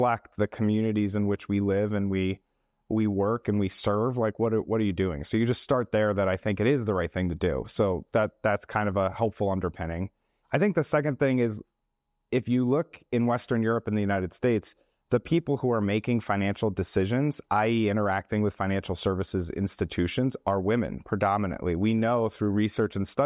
reflect the communities in which we live and we we work and we serve, like what are, what are you doing? So you just start there. That I think it is the right thing to do. So that that's kind of a helpful underpinning. I think the second thing is if you look in Western Europe and the United States the people who are making financial decisions, i.e., interacting with financial services institutions, are women predominantly. We know through research and studies